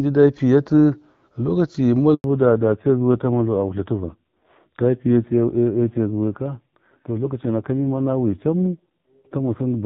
njida piyatɨ lɔkaci malⱱu da da taiya zuwai ta malva a wutlɨ tɨvan ka piye e- e tsiya zuwai katɔ lɔkaci naka mimana wi camu, tamma su- ndɨ